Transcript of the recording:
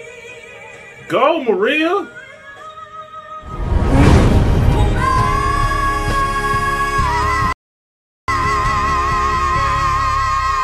Go, Maria.